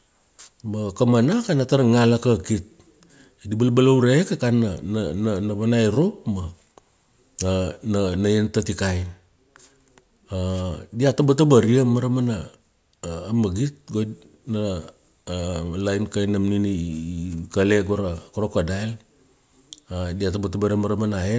ma kamana kana tar ngala kakit. Di balabalaure kan na, na, na vana irop ma, na ien tatikai. Dia tabatabaria, maramana a magit, go, na, a lain kam nam nina i kale go ra crocodile. Dia tabatabria mara mana